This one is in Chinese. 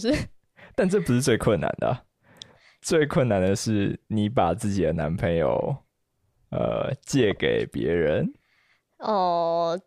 是？但这不是最困难的，最困难的是你把自己的男朋友呃借给别人。哦，